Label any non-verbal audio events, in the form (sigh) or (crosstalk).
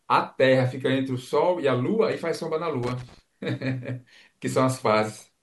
a Terra fica entre o Sol e a Lua e faz sombra na Lua, (laughs) que são as fases.